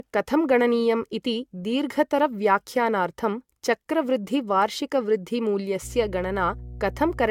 कथं गणनीयम् इति दीर्घतरव्याख्यानार्थं चक्रवृद्धिवार्षिकवृद्धिमूल्यस्य गणना कथं